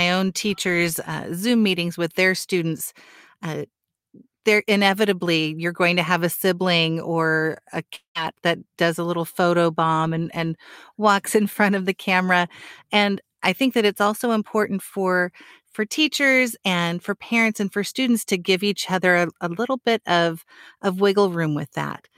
own teachers uh, zoom meetings with their students uh, there inevitably you're going to have a sibling or a cat that does a little photo bomb and, and walks in front of the camera. And I think that it's also important for for teachers and for parents and for students to give each other a, a little bit of of wiggle room with that